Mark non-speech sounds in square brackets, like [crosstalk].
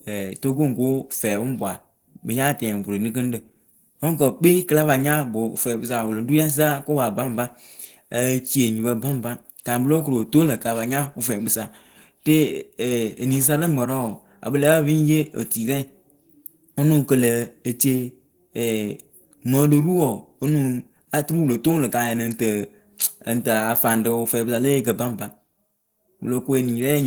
[hesitation] Togo ŋ ko fɛpʊŋpwa miɨ ya tɛŋ boronigɨŋɖǝ. dɔŋkǝ kpeŋ kɨ ya pa nya gbɨ wɨfwɛɛkpɨ sa wɔɔ wɨlo ɖo ya zaŋ kopa baŋba ǝcienyipǝ baŋba kanyɩŋ pɨlo korɨ toŋlǝ kapanya wɨfwɛɛkpɨ sa re [hesitation] enisa lǝ mǝrǝ wɔɔ ya pɨ lǝ́ǝ pɨŋ yee otirɛŋ onuŋ kɨ lǝ etie [hesitation] mɨŋ oloru wɔɔ onuŋ aturuwɨlo toŋ lǝ kanyɩŋ alɨŋ tɨ ǝŋ tɨ afaŋ rɨ wɨfwɛɛkpɨ sa le eyeekǝ baŋba wɨlo kuŋ enirɛŋ